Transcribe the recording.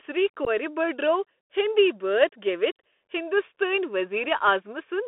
مصری كور بڈروو ہیندی بٲتھ گیٚوتھ ہنٛدوستٲنۍ وزیر اعظم سنٛد